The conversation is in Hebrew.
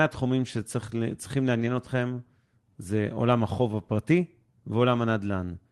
התחומים שצריכים לעניין אתכם זה עולם החוב הפרטי ועולם הנדל"ן.